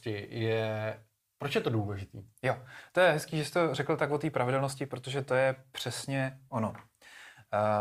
je proč je to důležitý? Jo, to je hezký, že jsi to řekl tak o té pravidelnosti, protože to je přesně ono. Uh,